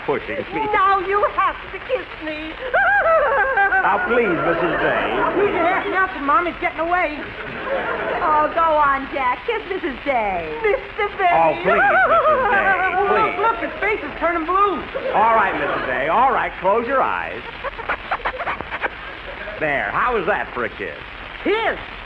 pushing me. Now you have to kiss me. now, please, Mrs. Day. He's acting out, Mom. He's getting away. Oh, go on, Jack. Kiss Mrs. Day. Mr. Benny. Oh, please, Mrs. Day. Look, his face is turning blue. All right, Mrs. A. All right, close your eyes. There. How was that for a kiss? Kiss?